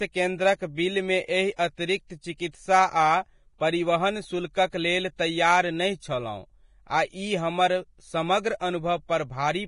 केन्द्रक बिलमे एहि अतिरिक्त चिकित्सा आ परिवहन शुल्कक लेल तैयार नहि छलहुँ आ ई हमर समग्र अनुभव पर भारी